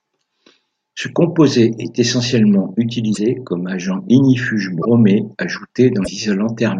Ce composé est essentiellement utilisé comme agent ignifuge bromé ajouté dans isolants